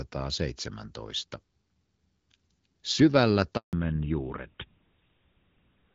Syvällä tammen juuret.